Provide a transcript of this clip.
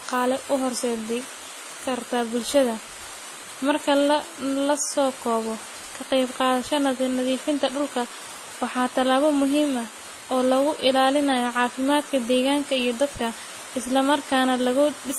dhaqaale u horseedi karta bulshada. Marka la soo koobo, ka qeyb qaadashada nadiifinta dhulka waa tallaabo muhiim ah oo lagu ilaalinayo caafimaadka deegaanka iyo dadka, isla markaana lagu